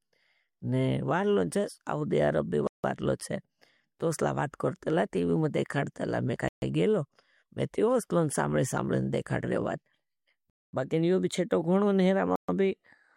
वालो चेस, आउधिया रभी वालो चेस, तोसला वात करते ला, टीवी में देखारते ला। मैं काई गेल में ती ओस्तलों साम्बले साम्बले न देखा ट्रेवात बाके नी । वो भी छटो गणवन हेरा मा भी